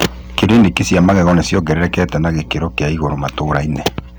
Cliniki cia magego nĩ ciongererekete na gĩkĩro kĩa igurũ matũrainĩ.